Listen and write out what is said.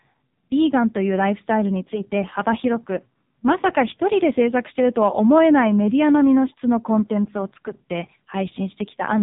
ビーガンというライフスタイルについて幅広くまさか一人で制作してるとは思えないメディア並みの質のコンテンツを作って配信してきたアン